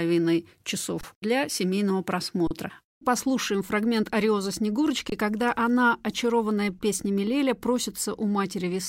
половиной часов для семейного просмотра. Послушаем фрагмент «Ариоза Снегурочки», когда она, очарованная песнями Леля, просится у матери